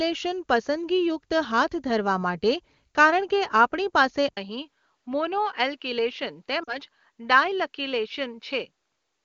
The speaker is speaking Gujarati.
પસંદગીયુક્ત હાથ ધરવા માટે કારણ કે આપણી પાસે અહીં મોનોએલકિલેશન તેમજ ડાયલકિલેશન છે.